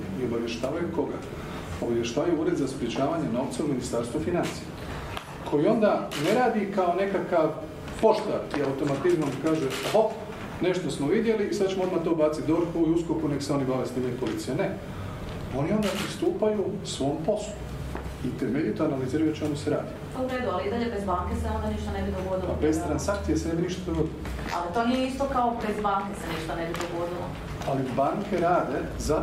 i obavještavaju koga? Obavještavaju Ured za sprječavanje novca u Ministarstvu financija, koji onda ne radi kao nekakav poštar i automatizmom kaže hop, nešto smo vidjeli i sad ćemo odmah to baciti DORH-u i uskoku nek se oni bave s time policija. Ne, oni onda pristupaju svom poslu i temeljito analiziraju o čemu se radi. Pa u redu, ali i dalje bez banke se onda ništa ne bi dogodilo. Pa bez transakcije se ne bi ništa dogodilo. Ali to nije isto kao bez banke se ništa ne bi dogodilo ali banke rade zato